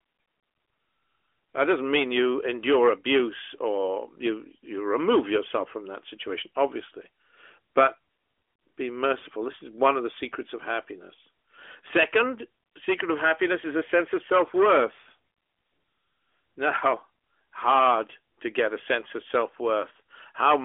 That doesn't mean you endure abuse or you, you remove yourself from that situation, obviously. But be merciful. This is one of the secrets of happiness. Second secret of happiness is a sense of self worth. Now, hard to get a sense of self worth, how